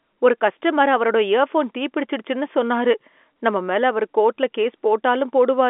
ஒரு கஸ்டமர் அவரோட இயர்ஃபோன் தீ பிடிச்சிடுச்சுன்னு சொன்னாரு. நம்ம மேல அவரு கோர்ட்ல கேஸ் போட்டாலும் போடுவாரு.